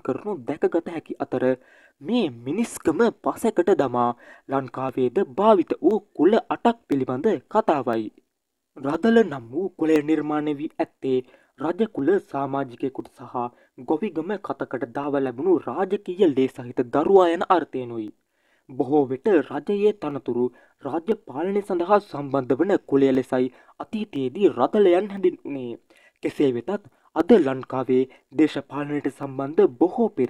කරනු දැකගත හැකි අතර මේ මිනිස්කම පසකට දමා ලංකාවේද භාවිත වූ කුල අටක් පිළිබඳ කතාවයි. රදල නම් වූ කුලය නිර්මාණය වී ඇත්තේ රජකුල සාමාජිකයකුට සහ ගොවිගම කතකට දාව ලැබුණු රාජකීය ලේ සහිත දරුවා යන අර්ථයනුයි. බොහෝ විට රජයේ තනතුරු රාජ්‍ය පාලනය සඳහා සම්බන්ධ වන කුලය ලෙසයි අතීතයේදී රතලයන් හැඳින්ුණේ. කෙසේ වෙතත් අද ලංකාවේ දේශපාලනයට සම්බන්ධ බොහෝ